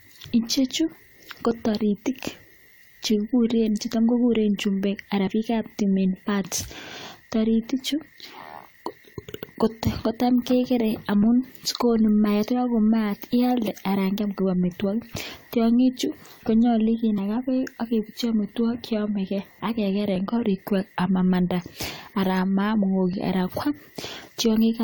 Icheju ko toritik che tam kokuren chumbek anan bikab timin birds toritichu kotam kegere amun konu maayat. Ye kagokon maayat ialde anan kyam koik amitwogik. Tong'ichu konyolu kinaga beek ak keipchi amitwogik che yomege ak keger en korikwak amamanda anan ama am ng'ogik anan koam tiong'ik